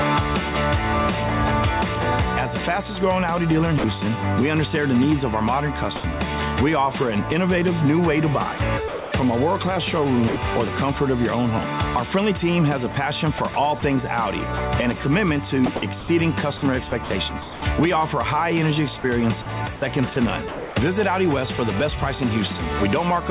As the fastest growing Audi dealer in Houston, we understand the needs of our modern customer. We offer an innovative new way to buy from a world class showroom or the comfort of your own home. Our friendly team has a passion for all things Audi and a commitment to exceeding customer expectations. We offer a high energy experience second to none. Visit Audi West for the best price in Houston. We don't mark